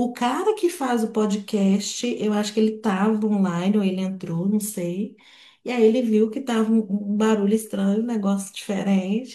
o cara que faz o podcast, eu acho que ele estava online ou ele entrou, não sei. E aí, ele viu que estava um, um barulho estranho, um negócio diferente.